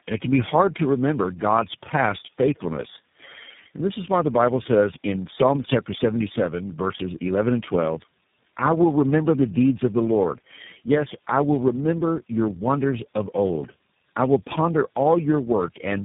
and it can be hard to remember God's past faithfulness. And this is why the Bible says in Psalm chapter 77, verses 11 and 12, I will remember the deeds of the Lord. Yes, I will remember your wonders of old. I will ponder all your work and